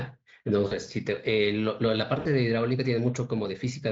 Entonces, si te- eh, lo- lo- la parte de hidráulica tiene mucho como de física del